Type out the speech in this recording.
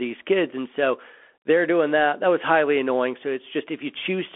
these kids. And so, they're doing that. That was highly annoying. So it's just if you choose